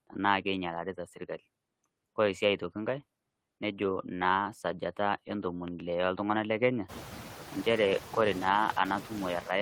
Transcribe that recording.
naa ainyalarita sirkali, ore naa aitoki nkae nejo sajata entomoni ile oo oltunganak lekenya njere wore naa enatumo e